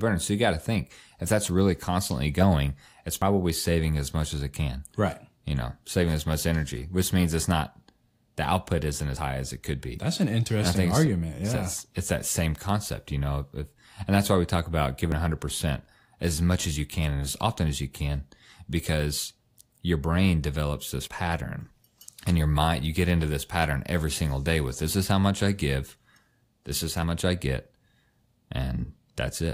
burning. So you got to think if that's really constantly going, it's probably saving as much as it can. Right. You know, saving as much energy, which means it's not the output isn't as high as it could be. That's an interesting argument. It's, yeah. It's that, it's that, same concept, you know, if, and that's why we talk about giving 100% as much as you can and as often as you can because your brain develops this pattern and your mind you get into this pattern every single day with this is how much I give, this is how much I get, and that's it.